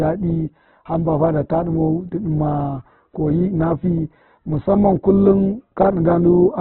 dadṫ hamba fa da ta dṫmau dṫ dṫma koyi ṫna fi musumman kullum ka dṫnga nu a